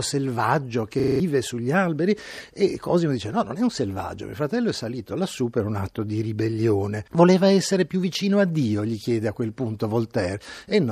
selvaggio che vive sugli alberi? E Cosimo dice no, non è un selvaggio, mio fratello è salito lassù per un atto di ribellione. Voleva essere più vicino a Dio, gli chiede a quel punto Voltaire. E